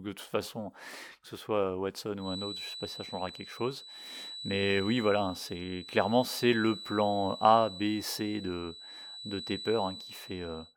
de toute façon, que ce soit Watson ou un autre, je ne sais pas si ça changera quelque chose. Mais oui, voilà, hein, c'est clairement c'est le plan A, B, C de, de Taper hein, qui fait, euh,